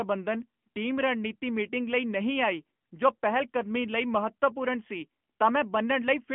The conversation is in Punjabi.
ਪ੍ਰਬੰਧਨ ਟੀਮ ਰਣਨੀਤੀ ਮੀਟਿੰਗ ਲਈ ਨਹੀਂ ਆਈ ਜੋ ਪਹਿਲ ਕਦਮੀ ਲਈ ਮਹੱਤਵਪੂਰਨ ਸੀ ਤਾਂ ਮੈਂ ਬੰਨ੍ਹਣ ਲਈ